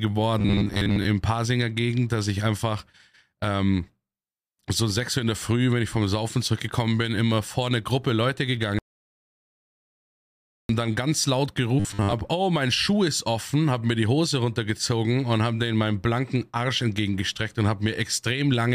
geworden in im Parsinger Gegend, dass ich einfach ähm, so sechs Uhr in der Früh, wenn ich vom Saufen zurückgekommen bin, immer vor eine Gruppe Leute gegangen dann ganz laut gerufen habe, oh mein Schuh ist offen, habe mir die Hose runtergezogen und habe den meinen blanken Arsch entgegengestreckt und habe mir extrem lange